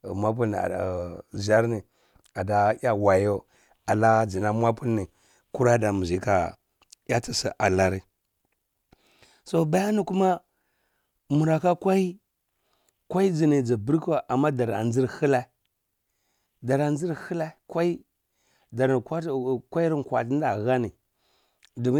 mwapulni ɗzarni aɗa zya wayo ala znam mwapulni kura ɗambzi ka zyatusu ahani so baya alani kuma mura ka kwai, kwai zni zu brkaw amma ɗara nzl thlae ɗaranzi khlae kwai ɗarni kwatu nkwairnkwa tnɗa lani ɗomin